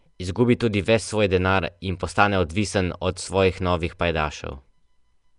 Izgubi tudi ves svoj denar in postane odvisen od svojih novih pajdašev.